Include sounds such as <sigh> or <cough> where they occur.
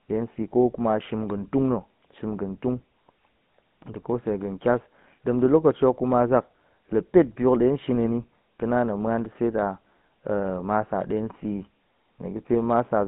yi ko kuma shim ga̱n tun na̱ shim ga̱n tun nɗe kosai ga̱n kias. Ɗem de lokaci hok ma zak, la pet bi hok nɗe shin hen ni ga̱ na hen muan de seet a <hesitation> masa de sa̱ yi nie ga̱fe masa